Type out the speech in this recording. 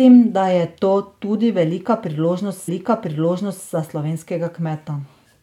Mislim, da je to tudi velika priložnost za slovenskega kmeta.